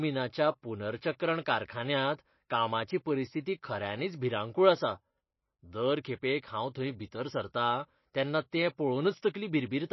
आलुमीनाच्या पुनर्चक्रण कारखान्यांत कामाची परिस्थिती खऱ्यांनीच भिरांकूळ आसा. दर खेपेक हांव थंय भितर सरतां तेन्ना तें पळोवनच तकली भिरभिरता.